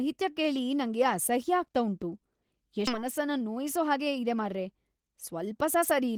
ಸಾಹಿತ್ಯ ಕೇಳಿ ನಂಗೆ ಅಸಹ್ಯ ಆಗ್ತಾ ಉಂಟು. ಮನಸ್ಸನ್ನ ನೋಯಿಸೋ ಹಾಗೆ ಇದೆ ಮಾರ್ರೇ.. ಸ್ವಲ್ಪಸಾ ಸರಿಯಿಲ್ಲ.